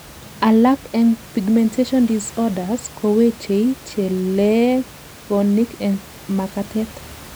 alak en pigmentation disorders kowechei chelegenoik en makatet